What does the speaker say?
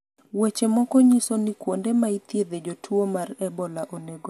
weche moko nyisoni kuonde ma ithiedhe jotuo mar ebola onego